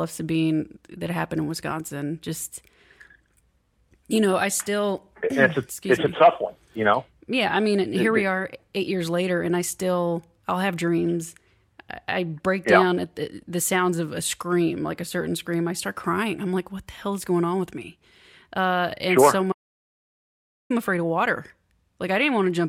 left Sabine that happened in Wisconsin, just you know, I still it's a, it's me. a tough one, you know. Yeah, I mean, here we are, eight years later, and I still I'll have dreams I break down at the, the, sounds of a scream, like a certain scream. I start crying. I'm like, what the hell is going on with me? Uh, and sure. so much became afraid of water. Like I didn't want to jump